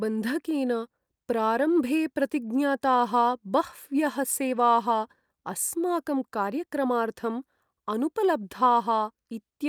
प्रारम्भे प्रतिज्ञाताः बह्व्यः सेवाः अस्माकं कार्यक्रमार्थं अनुपलब्धाः इत्यहं